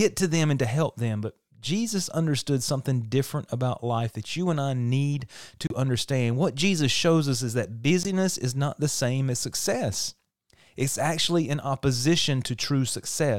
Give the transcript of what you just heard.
to them and to help them? But Jesus understood something different about life that you and I need to understand. What Jesus shows us is that busyness is not the same as success, it's actually in opposition to true success.